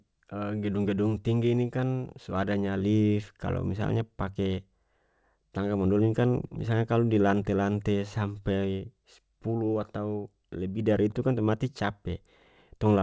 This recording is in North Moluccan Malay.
gedung-gedung tinggi ini kan so adanya lif kalu misalnya pake tangga manual ini kan misalnya kalu di lantai-lantai sampe spuluh atau lebih dari itu kan otomatis cape tong